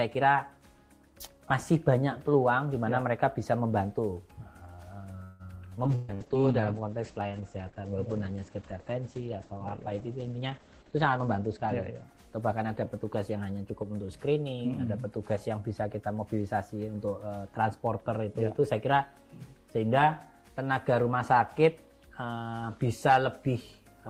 kira masih banyak peluang di mana ya. mereka bisa membantu nah, membantu hmm. dalam konteks pelayanan kesehatan walaupun ya. hanya sekedar tensi atau ya, apa ya. itu intinya itu sangat membantu sekali. Ya, ya. Atau bahkan ada petugas yang hanya cukup untuk screening, hmm. ada petugas yang bisa kita mobilisasi untuk uh, transporter itu. Ya. Itu saya kira sehingga tenaga rumah sakit uh, bisa lebih Eh,